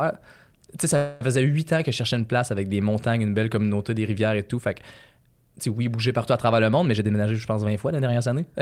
sais, ça faisait huit ans que je cherchais une place avec des montagnes, une belle communauté, des rivières et tout. Fait que, oui, bouger partout à travers le monde, mais j'ai déménagé, je pense, 20 fois les dernière années.